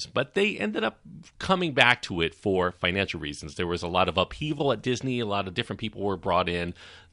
But they ended up coming back to it for financial reasons. There was a lot of upheaval at Disney, a lot of different people were brought in.